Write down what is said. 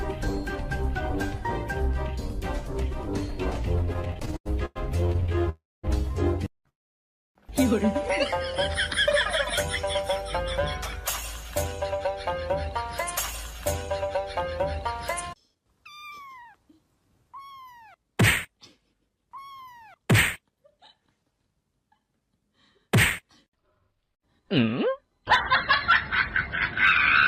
Mm?